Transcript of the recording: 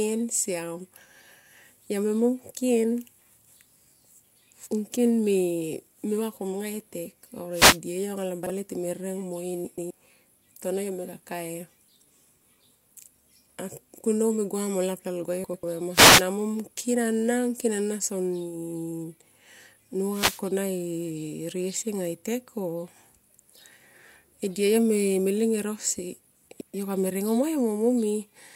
ngkin siam yome mom ngkin, ngkin me va kom ngae tek. E dieyo anga lo bale time rireng mo ini. Tono yo me kakae a kunnou me gua mo tap lalgua yo koimiama sona mom ngkin ana ngkin so niva kona eriesi kona etek o. Edieyo mo ling e rosi. Yo kame ringomayo mo mom.